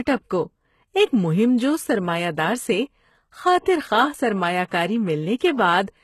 اپ کو ایک مہم جو سرمایہ دار سے خاطر خواہ سرمایہ کاری ملنے کے بعد